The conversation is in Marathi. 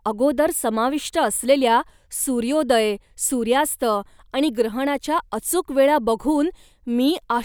अगोदर समाविष्ट असलेल्या, सूर्योदय, सूर्यास्त आणि ग्रहणाच्या अचूक वेळा बघून मी